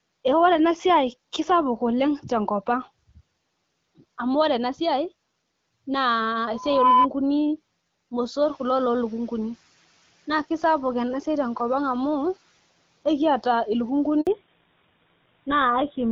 Ee ore enasiai kisapuk oleng tenkopang amu ore enasiai naa esiai olukunkuni , mosor kulo loolukunkuni naa kisapuk enasiai tenkopang amu ekiata ilukunkuni naa ekimir